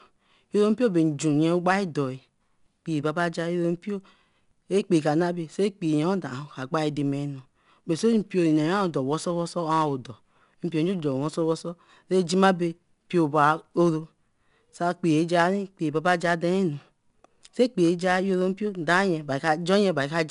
oro mpio bae nju ra gbae doe. Ekpee baba jaru mpio sey ekpee ka ma bae sey ekpee yo do an ka gbae demenu. So mpio do weso. weso ra jima bae mpio bae oro sa ekpee ra jari ekpee baba jama denu. Sai ekpee ja oro mpio joyen kra